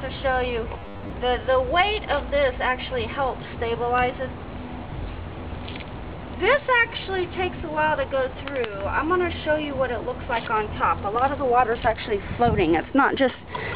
to show you, the, the weight of this actually helps stabilize it this actually takes a while to go through. I'm going to show you what it looks like on top. A lot of the water is actually floating. It's not just,